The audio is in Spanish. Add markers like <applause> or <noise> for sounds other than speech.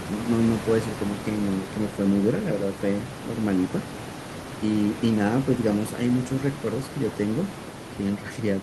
no, no puedo decir como que no, que me fue muy dura, la verdad fue normalita. Y, y nada, pues digamos, hay muchos recuerdos que yo tengo que en <laughs> realidad